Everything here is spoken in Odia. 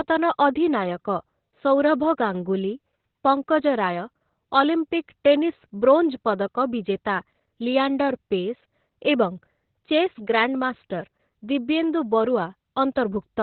ପୂର୍ବତନ ଅଧିନାୟକ Sourav Ganguly, Pankaj Roy, Olympic tennis bronze ପଦକ ବିଜେତା ଲିଆଣ୍ଡର ପେସ୍, ଏବଂ ଚେସ୍ ଗ୍ରାଣ୍ଡମାଷ୍ଟର ଦିବ୍ୟେନ୍ଦୁ ବରୁଆ ଅନ୍ତର୍ଭୁକ୍ତ ।